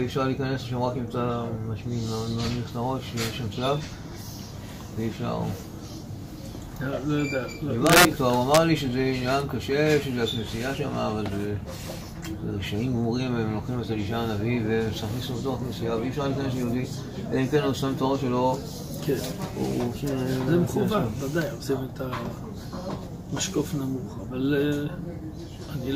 אפשר להיכנס לשם רק אם אתה משמיע, מניח לא, את הראש, יש שם צלב, ואי אפשר... לא יודע. לא דיברתי איתו, הוא אמר לי שזה עניין קשה, שזה הכנסייה שם, אבל זה... רשעים גמורים, הם לוקחים את אלישע הנביא והם צריכים מכניסים אותו הכנסייה, ואי אפשר להיכנס ליהודי, אלא אם כן הוא שם את הראש שלו. כן. זה מכוון, ודאי, עושים את המשקוף נמוך, אבל אה, אני